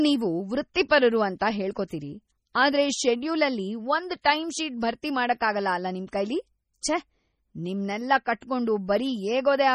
ವೃತ್ತಿಪರರು ಅಂತ ಹೇಳ್ಕೊತೀರಿ, ಆದ್ರೆ ಷೆಡ್ಯೂಲಲ್ಲಿ ಒಂದ್‌ ಟೈಮ್‌ಶೀಟ್ ಭರ್ತಿ ಮಾಡಕ್ಕಾಗಲ್ಲ ಅಲಾ ನಿಮ್ಕೈಲಿ, ಛೇ! ನಿಮ್ನೆಲ್ಲ ಕಟ್ಕೊಂಡು ಬರೀ ಏಗೋದೇ